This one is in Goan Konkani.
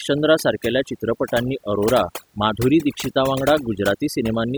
हरिश्चंद्रा सारकेल्या चित्रपटांनी अरोरा, माधुरी दिक्षीतावांगडा गुजराती सिनेमांनी